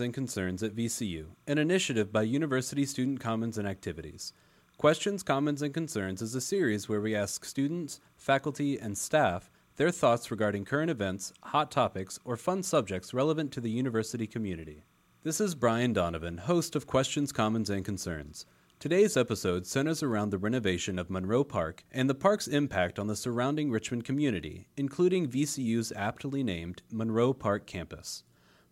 and Concerns at VCU, an initiative by University Student Commons and Activities. Questions, Commons, and Concerns is a series where we ask students, faculty, and staff their thoughts regarding current events, hot topics, or fun subjects relevant to the university community. This is Brian Donovan, host of Questions, Commons, and Concerns. Today's episode centers around the renovation of Monroe Park and the park's impact on the surrounding Richmond community, including VCU's aptly named Monroe Park campus.